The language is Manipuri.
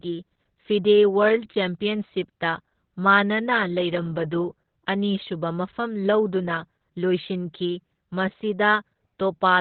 ꯐꯤꯗꯦ ꯋꯥꯔꯜꯗ ꯆꯦꯝꯄ꯭ꯌꯟꯁꯤꯞꯇ ꯃꯥꯅꯅ ꯂꯩꯔꯝꯕꯗꯨ ꯑꯅꯤꯁꯨꯕ ꯃꯐꯝ ꯂꯧꯗꯨꯅ ꯂꯣꯢꯁꯤꯟꯈꯤ, ꯃꯁꯤꯗ